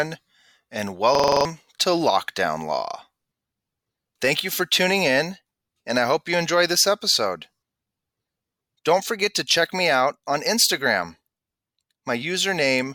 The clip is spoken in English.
and welcome to Lockdown Law. Thank you for tuning in, and I hope you enjoy this episode. Don't forget to check me out on Instagram. My username